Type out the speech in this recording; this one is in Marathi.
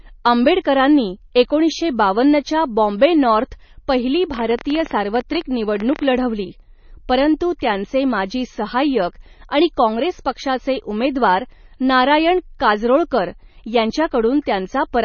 आंबेडकरांनी एकोणीसशे बावन्नच्या बॉम्बे नॉर्थ पहिली भारतीय सार्वत्रिक निवडणुक लढवली, परंतु त्यांचे माजी सहाय्यक आणि काँग्रेस पक्षाचे उमेदवार नारायण काजरोळकर यांच्याकडून त्यांचा